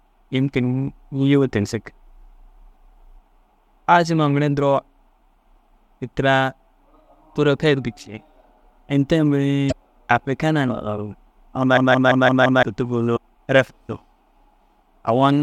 yûmkin nîjuu ŋa tigisig. Asima mire duro ini tira « tûrefel » yindig cii. Ini te mire afrikena dagu aŋ ref hundu. Ogon